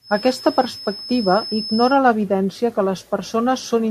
Aquesta perspectiva ignora l'evidència que les persones són